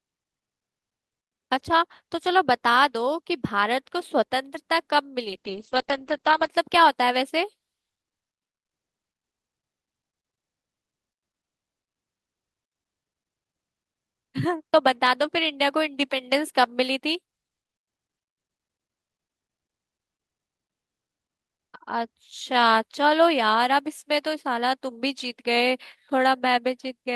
अच्छा तो चलो बता दो कि भारत को स्वतंत्रता कब मिली थी स्वतंत्रता मतलब क्या होता है वैसे तो बता दो फिर इंडिया को इंडिपेंडेंस कब मिली थी अच्छा चलो यार अब इसमें तो साला तुम भी जीत गए थोड़ा मैं भी जीत